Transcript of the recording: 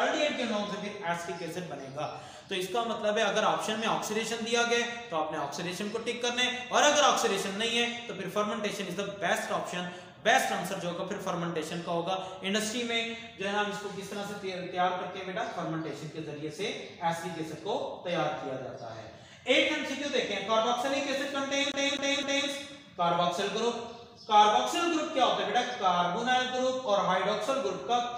aldehyde ketone से फिर acetic acid बनेगा तो इसका मतलब है अगर ऑप्शन में ऑक्सीडेशन दिया गया तो आपने ऑक्सीडेशन को टिक करने और अगर ऑक्सीडेशन नहीं है तो फिर fermentation is the best option best answer जो होगा फिर फर्मेंटेशन का होगा इंडस्ट्री में जो है हम इसको किस तरह से तैयार करते हैं बेटा फर्मेंटेशन के जरिए से एसिड एसिड को तैयार किया जाता है एट एमसीक्यू देखें carboxylic acid contains carboxyl group carboxyl group क्या होता है बेटा कार्बोनाइल ग्रुप और हाइड्रोक्सिल ग्रुप का